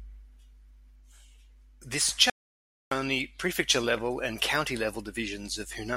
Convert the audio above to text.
This chart only prefecture-level and county-level divisions of Hunan.